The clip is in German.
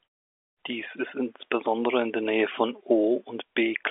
Dies ist insbesondere in der Nähe von O- und B-Klasse